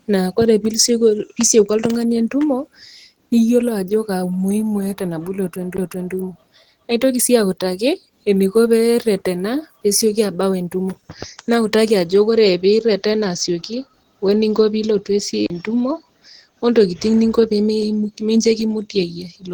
naa kore pee isieku oltung'ani entumo, niyolou ajo kaa umuhimu eata nabo ilotu entumo. Naitoki sii autaki eneiko pee eretena pee esioki abau entumo. Nautaki ajoki ore pee iretena asioki, we eninko pee ilotu entumo, o ntokitin ninko pee meikimutieyie